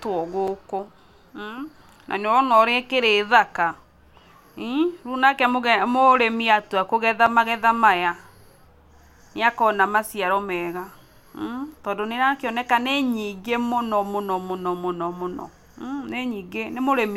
gũkũ, na nĩwona ũrĩa ĩkĩrĩ thaka, rĩu nake mũrĩmi atua kũgetha magetha maya nĩakona maciaro mega tondũ nĩ ĩrakĩoneka nĩ nyingĩ mũno mũno mũno mũno, nĩ nyingĩ nĩ mũrĩmi